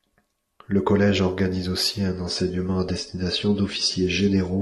Le collège organise aussi un enseignement à destination d'officiers généraux